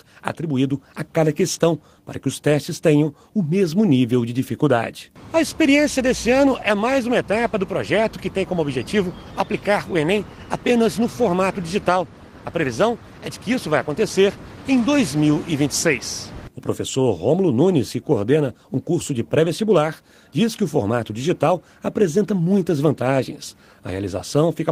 atribuído a cada questão, para que os testes tenham o mesmo nível de dificuldade. A experiência desse ano é mais uma etapa do projeto que tem como objetivo aplicar o Enem apenas no formato digital a previsão é de que isso vai acontecer em 2026. O professor Rômulo Nunes, que coordena um curso de pré-vestibular, diz que o formato digital apresenta muitas vantagens. A realização fica